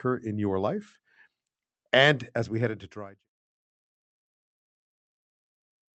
in your life, and as we head into dry January as well perhaps, if you choose to do